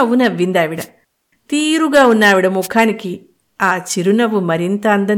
నవ్విందావిడ తీరుగా ఉన్న ఆవిడ ముఖానికి ఆ చిరునవ్వు మరింత అందం